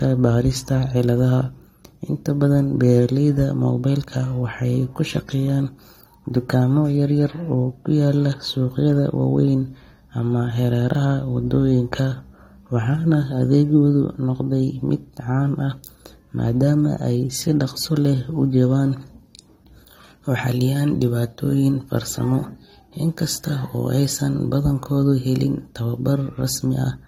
baarista ciladaha. Inta badan beraleyda moobilka waxay ku shaqeeyaan dukaamo yaryar oo ku yaalla suuqyada waaweyn ama hareeraha wadooyinka, waxaana adeeggoodu noqday mid caan ah maadaama ay si dhaqso leh oo jaban u xaliyaan dhibaatooyin farsamo. In kasta oo aysan badankoodu helin tababar rasmi ah,